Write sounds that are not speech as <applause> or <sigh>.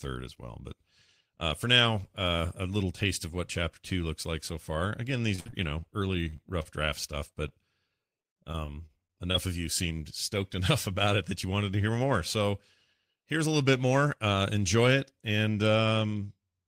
third as well, but uh, for now, uh, a little taste of what chapter two looks like so far. Again, these are you know early rough draft stuff, but um, enough of you seemed stoked <laughs> enough about it that you wanted to hear more. So here's a little bit more. Uh, enjoy it, and um,